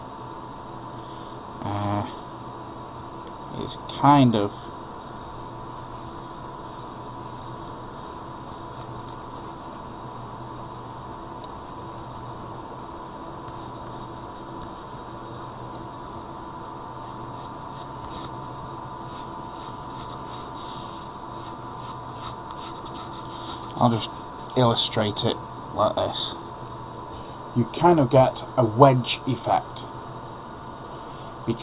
uh, is kind of I'll just illustrate it like this. You kind of get a wedge effect